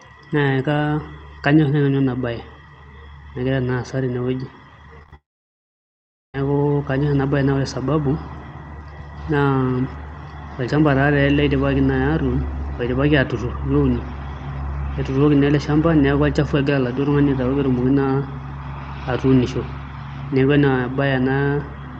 naa kanyorr sinanu ena baye nagira naa aasa tenewueji neeku kanyorr ena baye naa ore sababu naa olchamba taatoi ele oidipaki naai atuun oidipaki aatuturr itu euni, etuturoki naa ele shamba neeku olchafu egira oladuo tung'ani aitaau pee etumoki naa atuunisho neeku